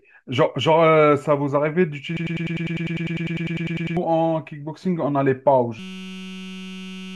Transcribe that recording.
genre, genre, euh, ça vous arrivait d'utiliser en kickboxing, on a les PAO. Je